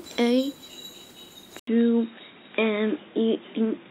CCA2MEDC.